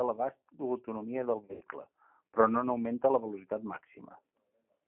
l'abast o autonomia del vehicle, però no n'augmenta la velocitat màxima.